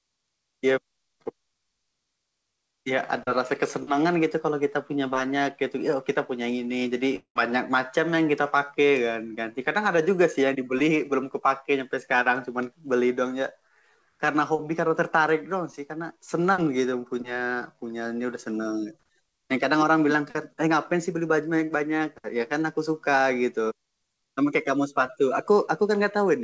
Iya ya ada rasa kesenangan gitu kalau kita punya banyak gitu ya kita punya ini jadi banyak macam yang kita pakai kan ganti kadang ada juga sih yang dibeli belum kepake sampai sekarang cuman beli doang ya karena hobi karena tertarik doang sih karena senang gitu punya punya ini udah seneng yang kadang orang bilang kan eh ngapain sih beli baju banyak banyak ya kan aku suka gitu sama kayak kamu sepatu aku aku kan nggak tahu